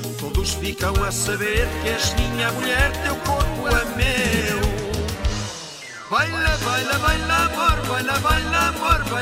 Todos ficam a saber que és minha mulher, teu corpo é meu. Baila, baila, baila, amor, baila, baila, amor,